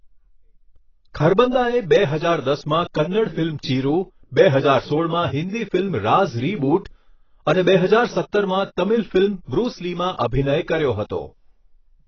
ખરબંદાએ બે હજાર દસમાં કન્નડ ફિલ્મ ચિરુ, બે હજાર સોળમાં હિન્દી ફિલ્મ રાઝ રીબૂટ અને બે હજાર સત્તરમાં તમિલ ફિલ્મ બ્રુસ લીમાં અભિનય કર્યો હતો.